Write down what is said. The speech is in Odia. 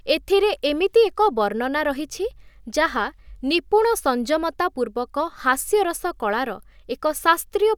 ଏଥିରେ ଏମିତି ଏକ ବର୍ଣ୍ଣନା ରହିଛି, ଯାହା ନିପୁଣ ସଂଯମତା ପୂର୍ବକ ହାସ୍ୟରସ କଳାର ଏକ ଶାସ୍ତ୍ରୀୟ